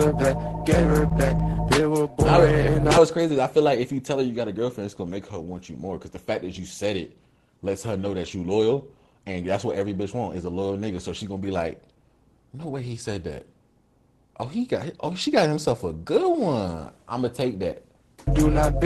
her back, gave her back. They were boring. That was crazy. I feel like if you tell her you got a girlfriend, it's gonna make her want you more. Cause the fact that you said it lets her know that you loyal. And that's what every bitch want is a loyal nigga. So she gonna be like, no way he said that. Oh, he got. Oh, she got himself a good one. I'ma take that. Do not be